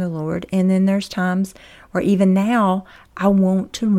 the Lord. And then there's times, or even now, I want to